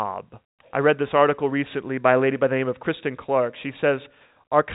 I read this article recently by a lady by the name of Kristen Clark. She says, Our